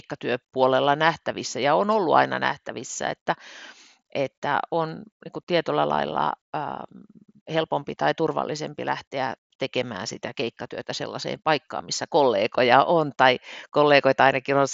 keikkatyöpuolella nähtävissä ja on ollut aina nähtävissä, että, että on niin kuin tietyllä lailla äh, helpompi tai turvallisempi lähteä tekemään sitä keikkatyötä sellaiseen paikkaan, missä kollegoja on tai kollegoita ainakin on